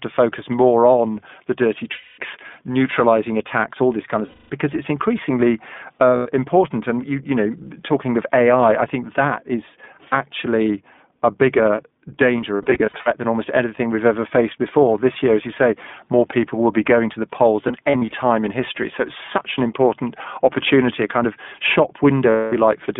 to focus more on the dirty tricks, neutralizing attacks, all this kind of because it's increasingly um, important. And, you, you know, talking of AI, I think that is actually a bigger danger, a bigger threat than almost anything we've ever faced before. This year, as you say, more people will be going to the polls than any time in history. So it's such an important opportunity, a kind of shop window, you like, for